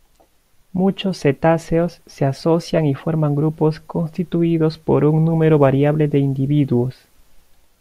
Muchos cetáceos se asocian y forman grupos constituidos por un número variable de individuos.